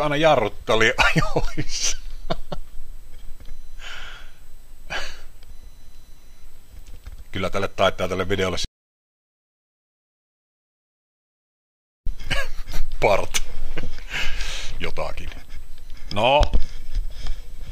aina jarruttali ajoissa. Kyllä tälle taittaa tälle videolle Part. Jotakin. No.